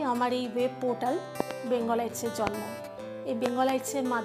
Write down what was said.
আমার এই web portal বেঙ্গলাইটসের জন্ম এই বেঙ্গলাইটসের